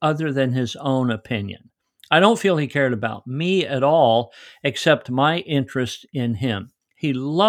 other than his own opinion. I don't feel he cared about me at all, except my interest in him. He loved